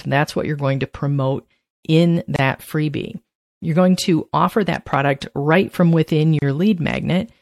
that's what you're going to promote in that freebie. You're going to offer that product right from within your lead magnet